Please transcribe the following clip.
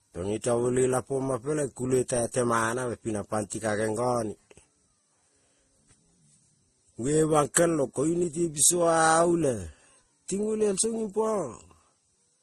koioto bolela pongma peleng kule tai temanave pina panti ka ngeng ngone, munge bangkelong koing nete piso aolial ting olial song impuongea,